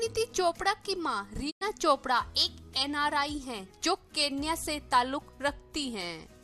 चोपड़ा की मां रीना चोपड़ा एक एनआरआई हैं जो केन्या से ताल्लुक रखती हैं।